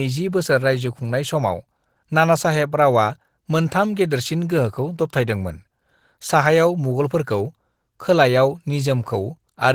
नैजि बोसोर राइजो खुंनाय समाव, नानासाहेब रावआ मोनथाम गेदेरसिन गोहोखौ दबथायदोंमोन, साहायाव मुगलफोरखौ, खोलायाव निजामखौ